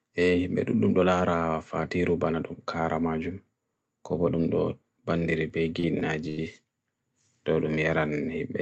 Ehi me dundum dolara fatirubana dum kara majum Kopa dundum do bandiri pegi naji Dondum nera nan hebe